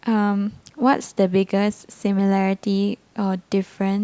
um what's the biggest similarity or difference